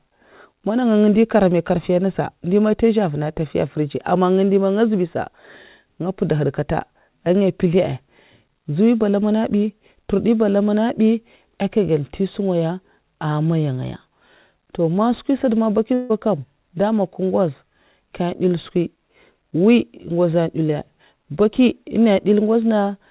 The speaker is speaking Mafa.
mana ngang ngo ndi karamin karfi nasa, ndyi man nte zey vunna nta nfiya frija ama man nga ndui man nga za bay sa, nga mpwuda had kata an nga mpwutha a' ndzwi'ba lamana bi nturbi ba lamana bi aka gyel ntyi sungaya amaya ngaya, to man skwi sata man bakiya'n kam, dama nka ngwoz nka ndel skwi' mwi ngwoza ndwol'a baki nenga ndwul ngwoza nenga